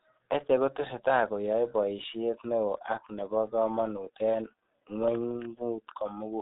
EdTech kotesetai koyae poishet neo ako nepo kamanut eng' ng'wengut komugul